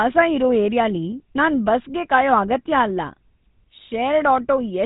ವಾಸ ಇರೋ ಏರಿಯಾಲಿ ನಾನ್ ಬಸ್ಗೆ ಕಾಯೋ ಅಗತ್ಯ ಅಲ್ಲ. Shared auto